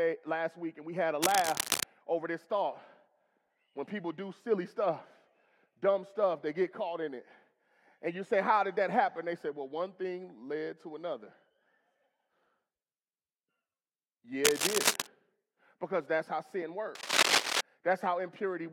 today last week, and we had a laugh over this thought. When people do silly stuff, dumb stuff, they get caught in it. And you say, How did that happen? They said, Well, one thing led to another. Yeah, it did. Because that's how sin works. That's how impurity